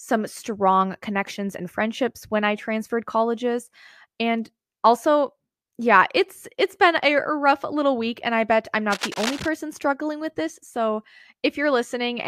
some strong connections and friendships when I transferred colleges. And also, yeah, it's it's been a, rough little week and I bet I'm not the only person struggling with this. So, if you're listening